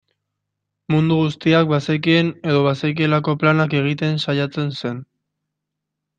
Mundu guztiak bazekien edo bazekielako plantak egiten saiatzen zen.